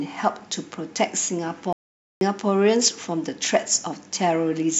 help to protect Singapore Singaporeans from the threat of terrorism